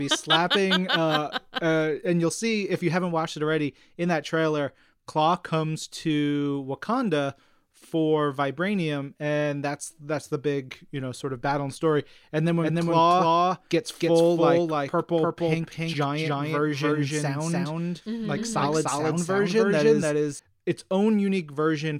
be slapping. Uh, uh, and you'll see, if you haven't watched it already, in that trailer, Claw comes to Wakanda for vibranium and that's that's the big you know sort of battle and story and then when claw gets full like purple pink giant version sound mm-hmm. like solid sound version that is its own unique version